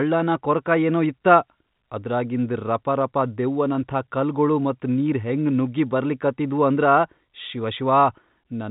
ಹಳ್ಳಾನ ಕೊರಕಾ ಏನೋ ಇತ್ತ, ಅದ್ರಾಗಿಂದ್ ರಪಾರಪಾ ದೆವ್ವನಂಥಾ ಕಲ್ಗೊಳು ಮತ್ ನೀರ್ ಹೆಂಗ್ ನುಗ್ಗಿ ಬರ್ಲಿಕತ್ತಿದ್ವು ಅಂದ್ರ ಶಿವಶಿವಾ ನನ್